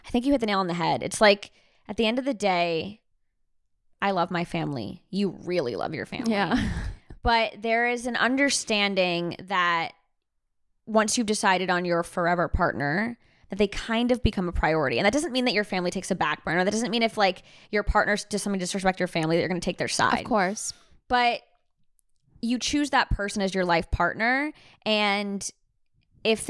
think you hit the nail on the head. It's like at the end of the day, I love my family. You really love your family. Yeah. But there is an understanding that once you've decided on your forever partner, that they kind of become a priority. And that doesn't mean that your family takes a back burner. That doesn't mean if like your partner does something to disrespect your family that you're going to take their side. Of course. But you choose that person as your life partner and if